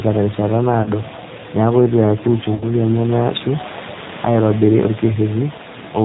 terishata naado neeku eitu easi uchunguzi enye aashu eitobiri olkereti